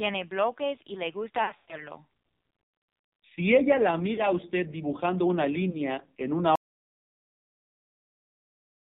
tiene bloques y le gusta hacerlo. Si ella la mira a usted dibujando una línea en una hacer